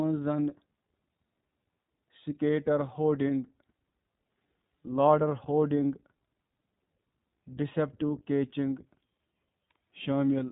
منٛز گری دار میوے دفن کرٕنۍ، کیشنگ کونز تہٕ فریب دِنہٕ وٲلۍ کیشنگ شٲمِل